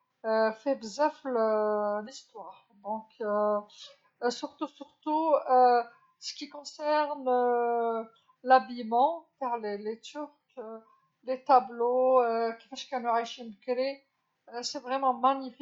فيه بزاف الحكيات إذن قبل كل شيء قبل كل شيء خاصة الملابس تع الأتراك و اللوحات كفاش كانو عيشين بكري، حقا إنه رائع متحف